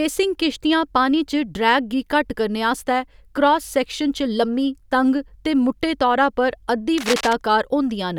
racing किश्तियां पानी च ड्रैग गी घट्ट करने आस्तै क्रास सैक्शन च लम्मी, तंग ते मुट्टे तौरा पर अद्धी वृत्ताकार होंदियां